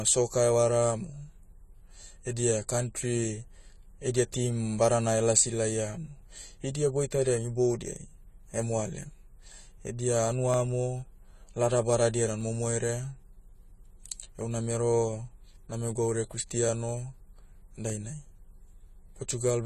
soccer evaram o, edia kantri, edia team badana elasi laiam. Idia boitadiam iboudiai, moalem. Edia hanua amo, lada badadia dan momo herea. Heuna mero, name gwaurai kristiano, dainai, portugal